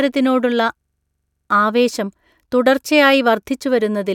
ആവേശം തുടർച്ചയായി വർദ്ധിച്ചുവരുന്നതില്‍